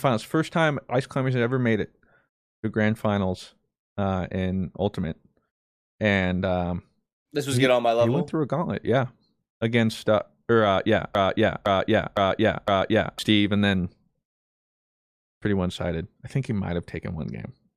finals. First time ice climbers had ever made it to grand finals uh, in ultimate, and um, this was he, good on my level. He went through a gauntlet, yeah, against uh, or uh, yeah Steve, and then pretty one sided. I think he might have taken one game,